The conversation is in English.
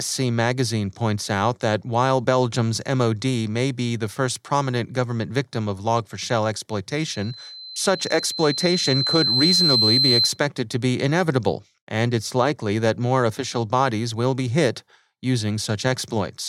SC Magazine points out that while Belgium's MOD may be the first prominent government victim of Log4Shell exploitation, such exploitation could reasonably be expected to be inevitable, and it's likely that more official bodies will be hit using such exploits.